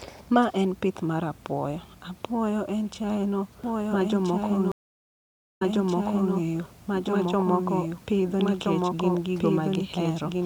Ma en pith mar apuoyo, apuoyo en chiaye no ma jomoko ong'eyo, ma jomoko pidho nikech gin gigo ma gihero.